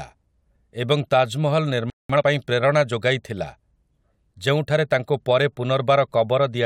ଏବଂ ତାଜ୍‌ମହଲ୍ ନିର୍ମାଣ ପାଇଁ ପ୍ରେରଣା ଯୋଗାଇଥିଲା, ଯେଉଁଠାରେ ତାଙ୍କୁ ପରେ ପୁନର୍ବାର କବର